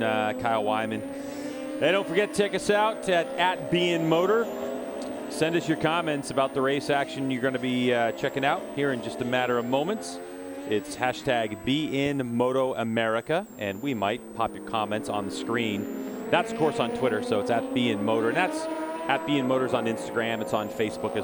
uh, Kyle Wyman. And don't forget to check us out at, at beIN Motor. Send us your comments about the race action you're going to be uh, checking out here in just a matter of moments. It's hashtag beINMotoAmerica, and we might pop your comments on the screen. That's, of course, on Twitter, so it's at beINMotor. And that's at beIN Motors on Instagram. It's on Facebook as